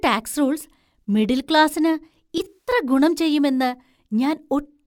tax rules middle‍ ക്ലാസിന് ഇത്ര ഗുണം ചെയ്യുമെന്ന് ഞാൻ ഒട്ടും